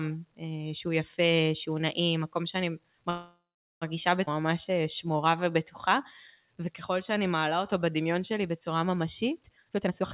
אה, שהוא יפה, שהוא נעים, מקום שאני מרגישה בתוכו ממש שמורה ובטוחה, וככל שאני מעלה אותו בדמיון שלי בצורה ממשית, אפילו תנסו עכשיו